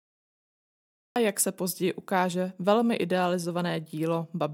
klasické jak se později ukáže, velmi idealizované dílo